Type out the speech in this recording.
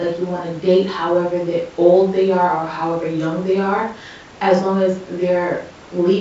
like you want to date, however the old they are or however young they are, as long as they're legal